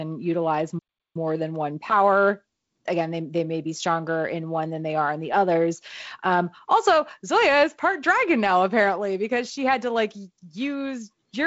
can utilize more than one power. Again, they, they may be stronger in one than they are in the others. Um, also, Zoya is part dragon now, apparently, because she had to like use